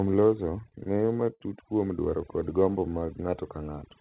loso ng’eyo matut kuom dwaro kod gombo mag ng’ato ka ng’ato.